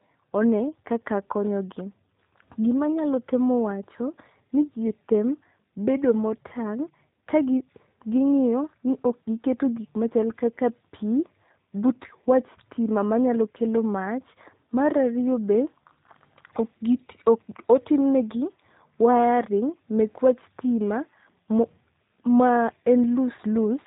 one kaka konyogi. Gimanyalo temo wacho ni ji otem bedo motang' kaging'iyo ni okgiketo gikmachal kaka pi but wach stima manyalo kelo mach, mar ariyo be, ok otimnegi wiring mek wach stima ma en loose loose